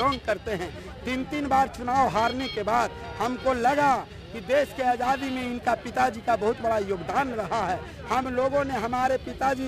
belong करते हैं तीन तीन बार चुनाव हारने के बाद हमको लगा कि देश के आज़ादी में इनका पिताजी का बहुत बड़ा योगदान रहा है हम लोगों ने हमारे पिताजी